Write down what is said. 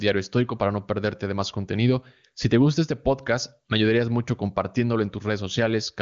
Diario Estoico para no perderte de más contenido. Si te gusta este podcast, me ayudarías mucho compartiéndolo en tus redes sociales,